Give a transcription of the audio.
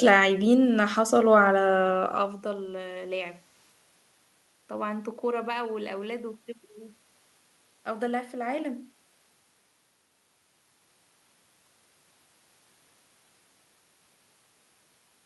لاعبين حصلوا على أفضل آه، لاعب طبعا انتوا كورة بقى والأولاد وبتبقوا أفضل لاعب في العالم